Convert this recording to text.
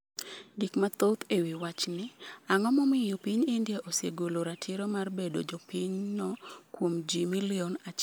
Gik mathoth e wi wachni, Ang’o momiyo piny India osegolo ratiro mar bedo jopinyno kuom ji milion